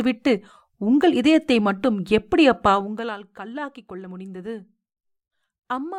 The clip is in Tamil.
உங்கள் இதயத்தை மட்டும் எப்படி அப்பா உங்களால் கல்லாக்கிக் கொள்ள முடிந்தது